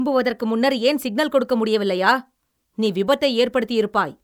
திரும்புவதற்கு முன்னர் ஏன் சிக்னல் கொடுக்க முடியவில்லையா, நீ விபத்தை ஏற்படுத்தியிருப்பாய்!